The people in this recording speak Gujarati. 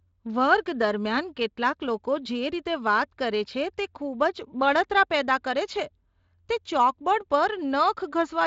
વર્ગ દરમિયાન કેટલાક લોકો જે રીતે વાત કરે છે તે ખૂબ જ બળતરા પેદા કરે છે, તે ચોકબોર્ડ પર નખ ઘસવા